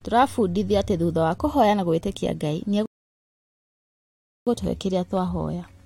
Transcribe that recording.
Tũrabundithio atĩ thutha wa kũhoya na gwĩtĩkia Ngai nĩegũtũhe kĩrĩa twahoya.